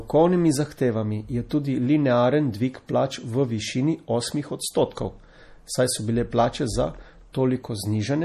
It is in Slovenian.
stavkovnimi zahtevami je tudi linearen dvig plač v višini osmih odstotkov, saj so bile plače za toliko znižane